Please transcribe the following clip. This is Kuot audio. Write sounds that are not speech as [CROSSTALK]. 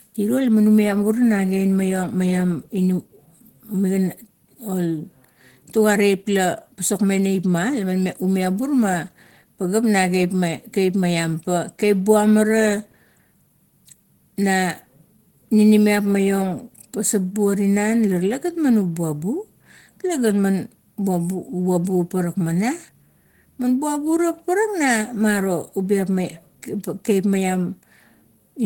Tiro lama uma i bura, na kain maing maiong [HESITATION] migana, ol tuga taip mila pasokmeng neipma. Laman u miavur na kiap maiap pa kaip buam ara, na ninimiap maiong pasap buo tinan, la rale gat man ubabu tala gat man buabu paparak maiong. Man buabura paparak na maro ubiap, kaip maiam